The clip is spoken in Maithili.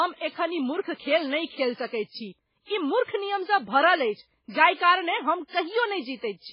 हम एखन ई मूर्ख खेल नहि खेल सकैत छी। ई मूर्ख नियमसँ भरल अछि जाहि कारणेँ हम कहियो नहि जीतैत